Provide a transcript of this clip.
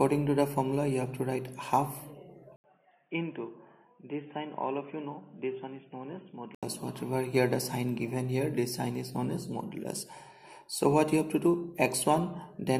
according to the formula, you have to write half into this sign all of you know this one is known as modulus whatever here the sign given here this sign is known as modulus so what you have to do x1 then